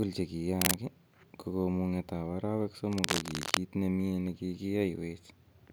che kiyaak ii, ko komung'etab arawek somok, ko ki kiit ne mie ne kigiyoiwech